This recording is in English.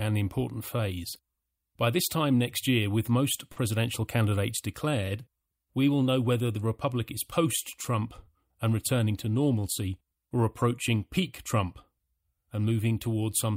an important phase. By this time next year, with most presidential candidates declared, we will know whether the Republic is post Trump and returning to normalcy or approaching peak Trump and moving towards some